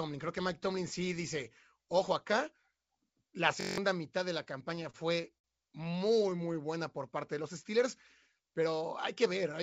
Tomlin. Creo que Mike Tomlin sí dice, ojo acá, la segunda mitad de la campaña fue muy, muy buena por parte de los Steelers, pero hay que ver, hay,